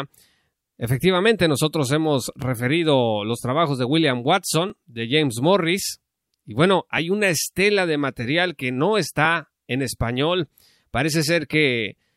Efectivamente, nosotros hemos referido los trabajos de William Watson, de James Morris, y bueno, hay una estela de material que no está en español. Parece ser que